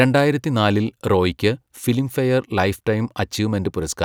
രണ്ടായിരത്തിനാലിൽ റോയിക്ക് Filmfare lifetime achievement പുരസ്കാരം